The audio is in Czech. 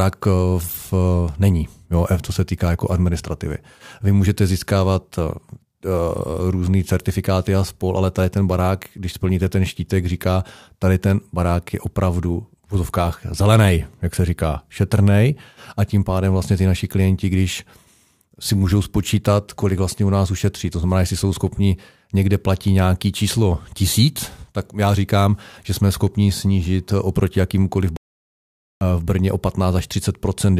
barák eh, v, eh, není, jo, co se týká jako administrativy. Vy můžete získávat eh, různé certifikáty a spol, ale tady ten barák, když splníte ten štítek, říká, tady ten barák je opravdu v vozovkách zelený, jak se říká, šetrný. a tím pádem vlastně ty naši klienti, když uh, si můžou spočítat, kolik vlastně u nás ušetří. To znamená, jestli jsou schopni někde platí nějaký číslo tisíc, tak já říkám, že jsme schopni snížit oproti jakýmkoliv v Brně o 15 až 30